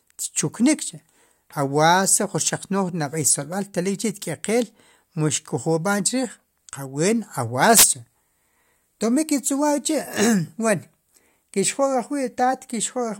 tchuknik cha' awaas re jun rxaq chnooj, nab'ey solb'al xtelik, wa'chi' xtk'eqeel, mu xkuj wab'an chriij, qa ween awaas. cha' enton mi kintzunwakchi' wen, kixjo k'ajwi'taat kixjoo k'ajwi'